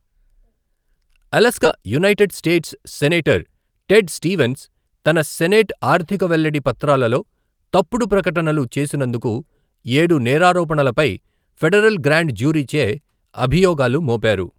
అలాస్కాకు United States senator Ted Stevens తన senate ఆర్థిక వెల్లడి పాత్రలలో తప్పుడు ప్రకటనలు చేసినందుకు ఏడు నేరారోపణలపై ఫెడరల్ గ్రాండ్ జ్యూరీచే అభియోగాలు మోపారు.